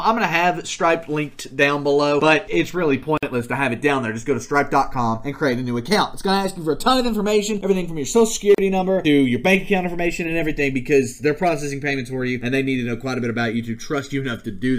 I'm going to have Stripe linked down below, but it's it's really pointless to have it down there. Just go to stripe.com and create a new account. It's going to ask you for a ton of information, everything from your social security number to your bank account information and everything because they're processing payments for you and they need to know quite a bit about you to trust you enough to do